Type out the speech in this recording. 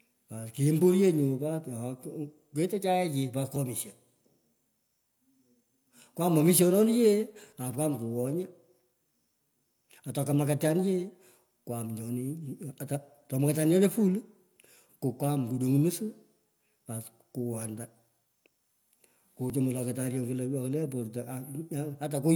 Kemburyo nyu pat, oo, wetei chaechi, kwaam omisho noni yee, akwaam kuwonyi ato ko makatyan yee kwaam nyoni, ata v to makatyan nyo le full kukwaam kudong nusu, baas kuwang’ta kuchumu loktarion kulo alene porto ata